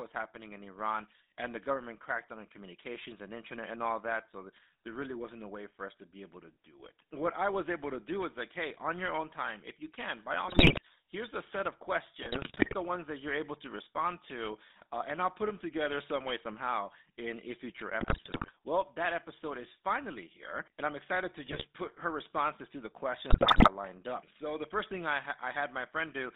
was happening in Iran, and the government cracked down on communications and internet and all that. So there really wasn't a way for us to be able to do it. What I was able to do is like, hey, on your own time, if you can, by all means, here's a set of questions. Pick the ones that you're able to respond to, uh, and I'll put them together some way, somehow, in a future episode. Well, that episode is finally here, and I'm excited to just put her responses to the questions that I had lined up. So the first thing thing I, ha- I had my friend do